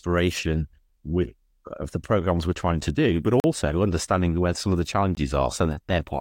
inspiration with of the programs we're trying to do, but also understanding where some of the challenges are, so that therefore